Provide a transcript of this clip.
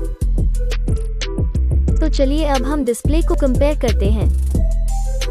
तो चलिए अब हम डिस्प्ले को कंपेयर करते हैं